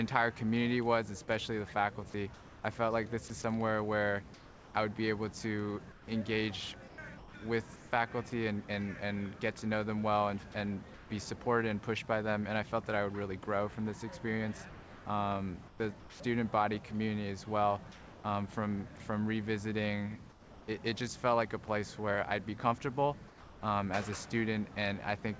entire community was, especially the faculty. I felt like this is somewhere where I would be able to engage with faculty and, and, and get to know them well and, and be supported and pushed by them. And I felt that I would really grow from this experience. Um, the student body community as well, um, from, from revisiting it, it just felt like a place where I'd be comfortable um, as a student, and I think